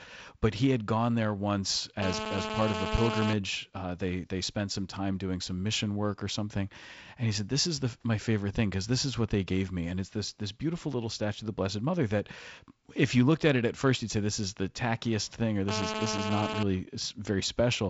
but he had gone there once as as part of a pilgrimage. Uh, they they spent some time doing some mission work or something, and he said, "This is the my favorite thing because this is what they gave me, and it's this this beautiful little statue of the Blessed Mother that." If you looked at it at first, you'd say this is the tackiest thing, or this is this is not really very special